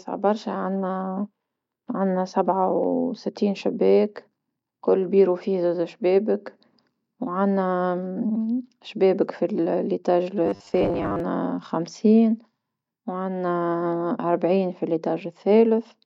واسعة برشا عندنا عندنا سبعة وستين شباك، كل مكتب فيه جوج شبابك، وعندنا شبابك في الطابق الثاني عندنا خمسين. وعندنا أربعين في طابق الثالث